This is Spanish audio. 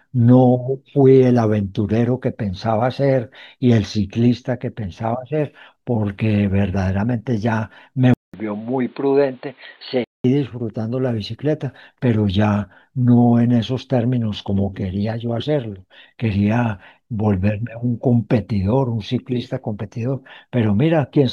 no fui el aventurero que pensaba ser y el ciclista que pensaba ser, porque verdaderamente ya me volvió muy prudente. Seguí disfrutando la bicicleta, pero ya no en esos términos como quería yo hacerlo. Quería volverme un competidor, un ciclista competidor. Pero mira, quién